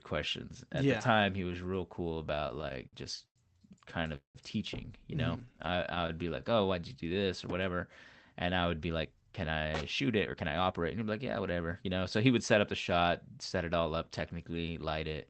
questions. At yeah. the time, he was real cool about like just kind of teaching. You know, mm. I, I would be like, "Oh, why'd you do this?" or whatever, and I would be like can I shoot it or can I operate? And he'd be like, yeah, whatever, you know. So he would set up the shot, set it all up technically, light it,